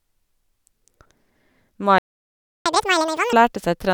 May Britt, May Linn og Yvonne lærte seg